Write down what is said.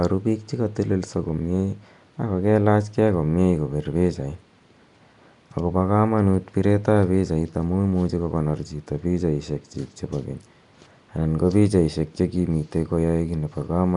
bik chekotelelio komie ak kokalach kee komie kobir pichait, akobo komonut biretab pichait amun imuje kokonor chito pichaisiekyik chebo keny anan kopichait chekimiten koyoe kit nebo